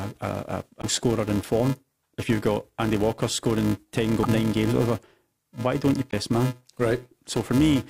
a, a, scorer in form, if you've got Andy Walker scoring 10 nine games or whatever, why don't you best man? Right. So for me,